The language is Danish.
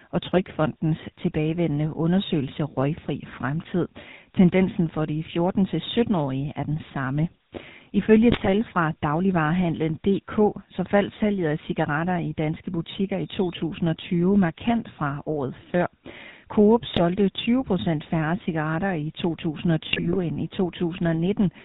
og Trykfondens tilbagevendende undersøgelse Røgfri Fremtid. Tendensen for de 14-17-årige er den samme. Ifølge tal fra dagligvarehandlen DK, så faldt salget af cigaretter i danske butikker i 2020 markant fra året før. Coop solgte 20 procent færre cigaretter i 2020 end i 2019,